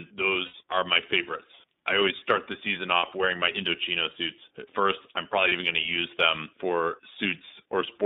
those are my favorites. I always start the season off wearing my Indochino suits. At first, I'm probably even going to use them for suits or sport